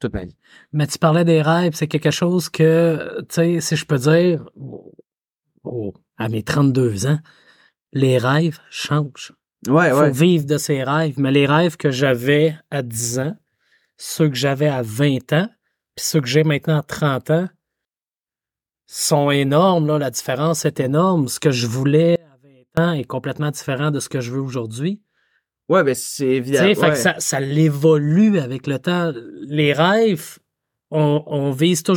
toute ma vie mais tu parlais des rêves c'est quelque chose que tu sais si je peux dire oh, à mes 32 ans les rêves changent ouais faut vivre de ses rêves mais les rêves que j'avais à 10 ans ceux que j'avais à 20 ans ce que j'ai maintenant à 30 ans sont énormes. La différence est énorme. Ce que je voulais ans est complètement différent de ce que je veux aujourd'hui. Oui, mais ben, c'est évident. ça, l'évolue avec le temps. Les rêves, on, vise